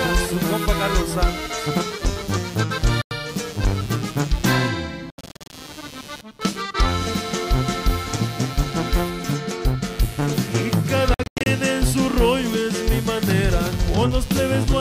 Y cada quien en su rollo es mi manera Con los plebes no